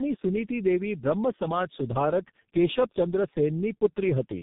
સુનિતિ દેવી બ્રહ્મ સમાજ સુધારક કેશબ ચંદ્ર સેનની પુત્રી હતી.